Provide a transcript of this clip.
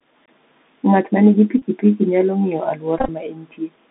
Ng'at ma nigi pikipiki nyalo ng'iyo alwora ma entie.